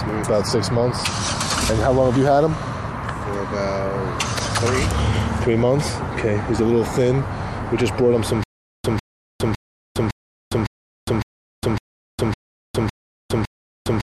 months. About six months. And how long have you had him? For about three. Three months? Okay. He's a little thin. We just brought him some